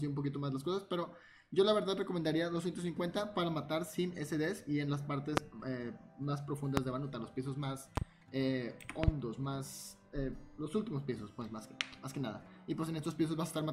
así un poquito más las cosas. Pero yo la verdad recomendaría 250 para matar sin SDs y en las partes eh, más profundas de Banuta, los pisos más eh, hondos, más eh, los últimos pisos, pues más que, más que nada. Y pues en estos pisos vas a estar